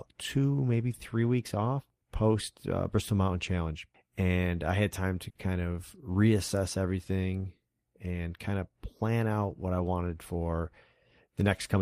two, maybe three weeks off post uh, Bristol Mountain Challenge. And I had time to kind of reassess everything and kind of plan out what I wanted for the next coming